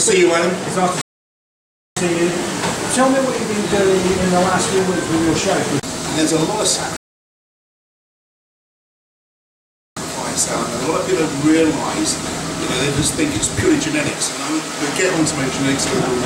it's to see you Adam. It's nice to see you. Tell me what you've been doing in the last few weeks with your show. there's a lot of sacrifice out there. A lot of people realise, you know, they just think it's purely genetics. And I'm going to get onto my genetics in a little